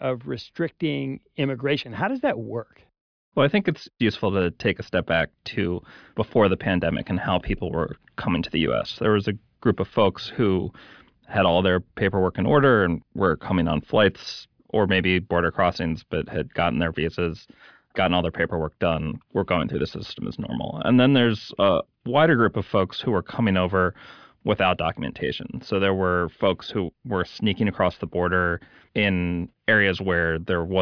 of restricting immigration. How does that work? Well, I think it's useful to take a step back to before the pandemic and how people were coming to the US. There was a group of folks who had all their paperwork in order and were coming on flights or maybe border crossings, but had gotten their visas, gotten all their paperwork done, were going through the system as normal. And then there's a wider group of folks who were coming over without documentation. So there were folks who were sneaking across the border in areas where there wasn't